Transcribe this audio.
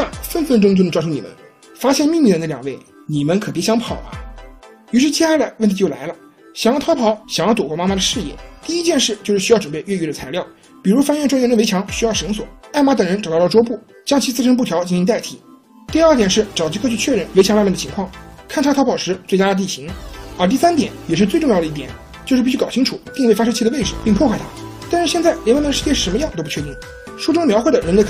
下，分分钟就能抓住你们。发现秘密的那两位，你们可别想跑啊！于是接下来问题就来了，想要逃跑，想要躲过妈妈的视野，第一件事就是需要准备越狱的材料，比如翻越庄园的围墙需要绳索，艾玛等人找到了桌布，将其撕成布条进行代替。第二点是找机会去确认围墙外面的情况，勘察逃跑时最佳的地形。而第三点也是最重要的一点，就是必须搞清楚定位发射器的位置并破坏它。但是现在连外面世界什么样都不确定，书中描绘的人类科